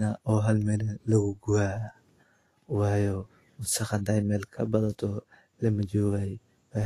oo hal meel lugu guo. Waayo, wa sakh nadi mel ka badato le ma joogay? Way